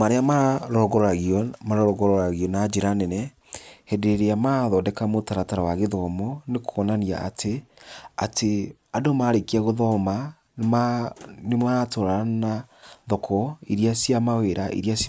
marĩa marongoragio, marongoragio na njĩra nene hĩndĩ ĩrĩa marathondeka mũtaratara wa gĩthomo nĩ kũonania atĩ andũ marĩkia gũthoma nĩ maratwarana na thoko irĩa cia mawĩra irĩa